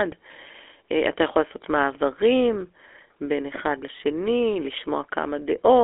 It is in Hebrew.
אה, אתה יכול לעשות מעברים בין אחד לשני, לשמוע כמה דעות.